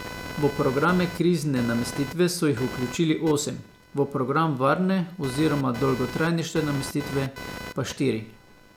V programe krizne namestitve so jih vključili osem, v program varne oziroma dolgotrajnejše namestitve pa štiri.